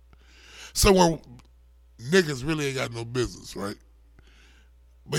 Somewhere niggas really ain't got no business, right? But